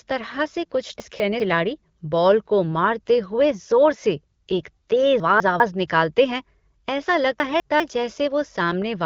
तरह से कुछ टेनिस खिलाड़ी बॉल को मारते हुए ज़ोर से एक तेज़ आवाज़ निकालते हैं, ऐसा लगता है जैसे वो सामने